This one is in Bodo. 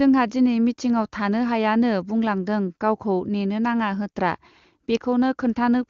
जोंहा दिनै मिथिङाव थानो हायानो बुंलांदों गावखौ नेनो नाङा होत्रा बेखौनो खोन्थानो